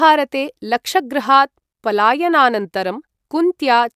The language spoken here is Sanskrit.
महाभारते लक्षगृहात् पलायनानन्तरं कुन्त्या